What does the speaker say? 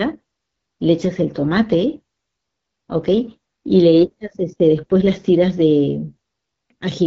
le echas el tomate, ¿ok? Y le echas este, después las tiras de ají.